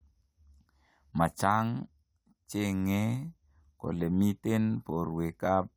machaang chengee kole miten porwek ap